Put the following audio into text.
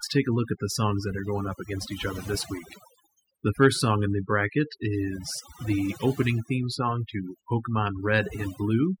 take a look at the songs that are going up against each other this week. The first song in the bracket is the opening theme song to Pokemon Red and Blue,